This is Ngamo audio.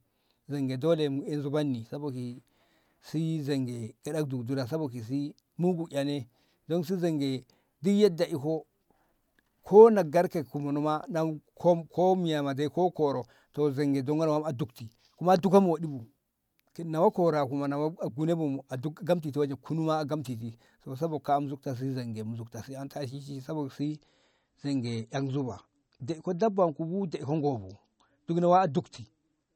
zonge dole mu e zubanni sabo ki si zonge gyaɗa dudura sabo ki si mungu ƴane dan si zonge duk yanda iko ko na garke ku mono ma kom ko miyama dai ko koro to zonge na wa a dukti zonge na wak koraku waje kunu ma a dukti to sabo ka'a ma mu zuk zonge sabo ki si zonge ƴa zuba dai ko dabbanku bu daiko ngo bu duk yo wa a dukti.